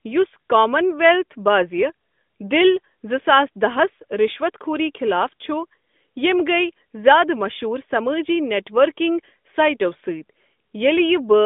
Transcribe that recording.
یُس Commonwealth بٲزیہٕ، دِل ۲۰۱۰ ہَس رِشوتھ خوری خلاف چھُ یِمہٕ گٔیہِ زیٛادٕ مَشہوٗر سمٲجی نیٚٹوٕرکِنٛک سائٹو سٕتی ییٚلہِ یہِ بٲتھ